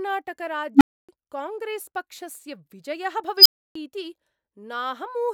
कर्णाटकराज्ये कांग्रेस्पक्षस्य विजयः भविष्यतीति नाहं